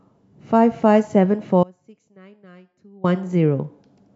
five five seven four one zero